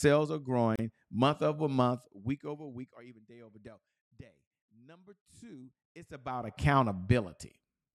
sales are growing month over month, week over week, or even day over day? Number two, it's about accountability.